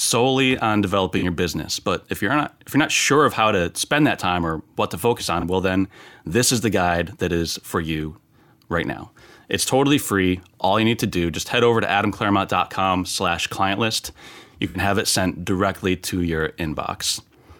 solely on developing your business. But if you're not if you're not sure of how to spend that time or what to focus on, well then this is the guide that is for you right now. It's totally free. All you need to do, just head over to adamclairmont.com slash client list. You can have it sent directly to your inbox.